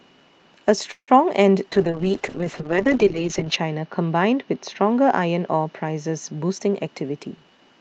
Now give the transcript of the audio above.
a strong end to the week with weather delays in China combined with stronger iron ore prices boosting activity